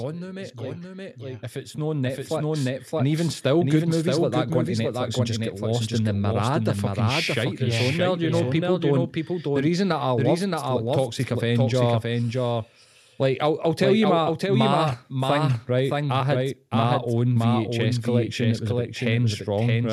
It's gone now, mate." Yeah. Like, if it's no Netflix, and even still, good movies like that go into Netflix and just get lost in the myriad of fucking shite that's yeah. on there. You know, people don't. The reason that I loved like Toxic Avenger, like I'll I'll tell you my my thing. Right, I had my own VHS collection. It was about ten strong.